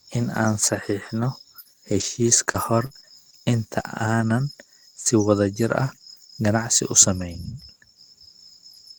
in aan saxiixno heshiis ka hor inta aanan si wadajir ah ganacsi u samayn.